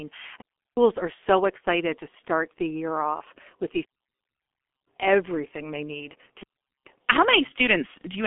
schools are so excited to start the year off with these everything they need to How many students do you